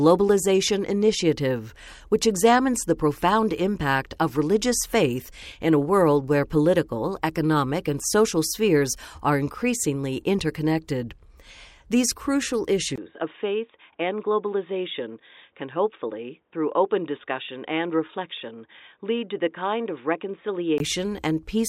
Globalization Initiative, which examines the profound impact of religious faith in a world where political, economic, and social spheres are increasingly interconnected. These crucial issues of faith and globalization can hopefully, through open discussion and reflection, lead to the kind of reconciliation and peaceful